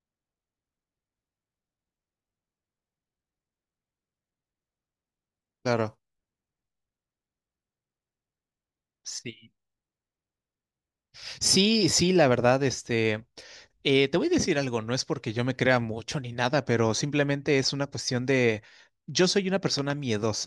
claro. Sí. Sí, sí, la verdad, este, eh, te voy a decir algo, no es porque yo me crea mucho ni nada, pero simplemente es una cuestión de, yo soy una persona miedosa,